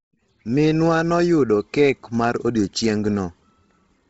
Minwa noyudo kek mar odiochengno.